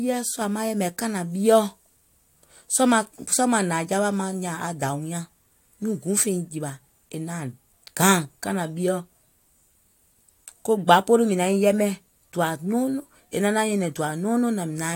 ɓieɛ̀ sùà maŋ yɛ̀mɛ̀ wo kànà ɓieɔ̀, sɔɔ̀ maŋ hnàŋ jawaì maŋ nyààŋ dàwium nyàŋ, nyùùŋ guùŋ fèiŋ jìwà, è naŋ gàŋ, kànà ɓieɔ̀, ko gbapolù mìŋ naiŋ yɛmɛ̀, è naŋ naàŋ nyɛ̀nɛ̀ŋ dòà nɔɔnɔŋ nààŋ mìŋ naiŋ